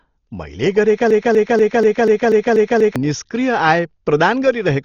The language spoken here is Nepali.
मैले गरेका निस्क्रिय आय प्रदान गरिरहेको